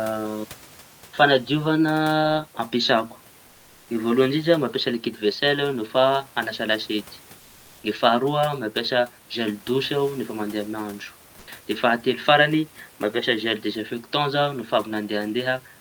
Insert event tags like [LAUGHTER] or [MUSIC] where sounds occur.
[HESITATION] fañadiovaña ampiasako. Ny voalohañy indrindra mampiasa liquide vesely aho refa hañasa lasiety. Ny faharoa mampiasa zel dosy aho refa mandea mandro. Ny fahatelo farañy mampiasa zely dezaifektan za no fa avy mandeandea